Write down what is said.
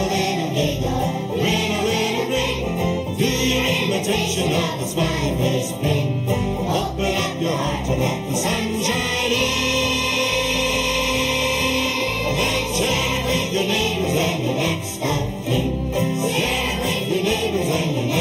little giggle, grin a little grin. Do your imitation of the smiley face pin. Open up your heart and let the sunshine